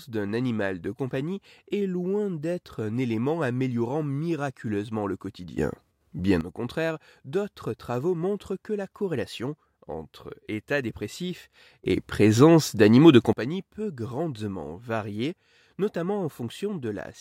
d'un animal de compagnie est loin d'être un élément améliorant miraculeusement le quotidien. Bien au contraire, d'autres travaux montrent que la corrélation entre état dépressif et présence d'animaux de compagnie peut grandement varier, notamment en fonction de la